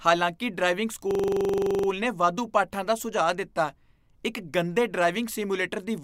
ਹਾਲਾਂਕਿ driving school ਨੇ ਵਾਧੂ ਪਾਠਾਂ ਦਾ ਸੁਝਾਅ ਦਿੱਤਾ, ਇੱਕ ਗੰਦੇ ਡਰਾਈਵਿੰਗ ਸਿਮੂਲੇਟਰ ਦੀ